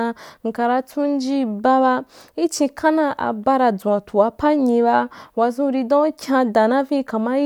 nkana tsunji ba ba, ichin khana abba na dzwatua pa nyiba, wazun uri dan ukyan daa na vini kama